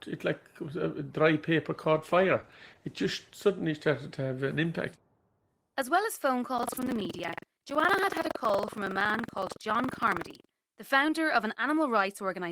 It like it was a dry paper caught fire. It just suddenly started to have an impact. As well as phone calls from the media, Joanna had had a call from a man called John Carmody, the founder of an animal rights